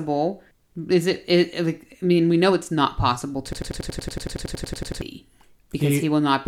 possible? Is it, is, I mean, we know it's not possible to society because he, he will not